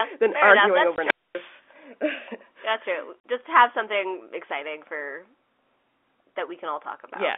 than arguing That's true. Just have something exciting for that we can all talk about. Yeah.